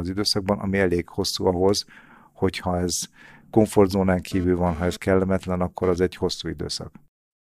az időszakban, ami elég hosszú ahhoz, hogyha ez komfortzónán kívül van, ha ez kellemetlen, akkor az egy hosszú időszak